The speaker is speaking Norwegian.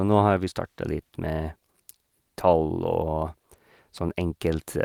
nå har vi starta litt med tall og sånn enkelte